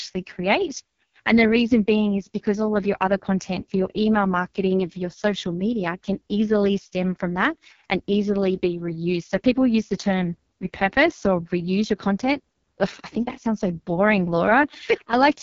actually create. And the reason being is because all of your other content for your email marketing and for your social media can easily stem from that and easily be reused. So people use the term repurpose or reuse your content. Ugh, I think that sounds so boring, Laura. I like